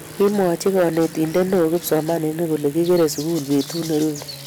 Kimwochi konetinte nao kipsomaninik kole kikere sukul betut ne rupei.